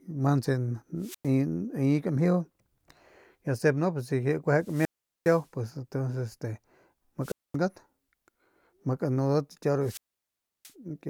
mantse neyi neyi kamjiju y dasep nu si kuiji ji pues este entonces este ma karajaungat ma kanudgat ru